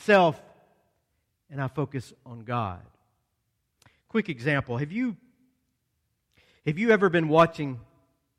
myself and I focus on God. Quick example. Have you have you ever been watching